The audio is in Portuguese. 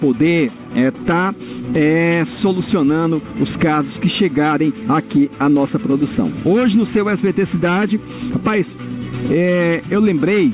poder estar é, tá, é, solucionando os casos que chegarem aqui à nossa produção. Hoje no seu SBT Cidade, rapaz, é, eu lembrei